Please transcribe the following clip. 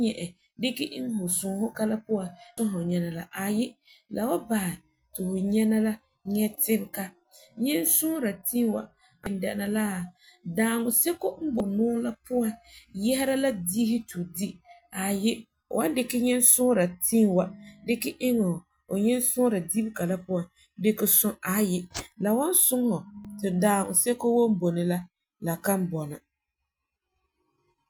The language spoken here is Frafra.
nyɛ e dikɛ iŋɛ tu suusega la puan suɔ fu nyɛna la ayi la wan basɛ ti fu nyɛna la nyɛ tibega. Nyɛnsuura tiim wa,a kelum dɛna la dãaŋɔ seko n boi nuurɛ la puan yesera la diisi puan ti fu di ayi, fu wan dikɛ nyɛnsuura tiim wa dikɛ iŋɛ fu iŋɛ fu nyɛnsuura dibega la puan sɔɛ ayi, la wan suŋɛ ti fu ti dãaŋɔ seko woo n boi ni la, la kan bɔna.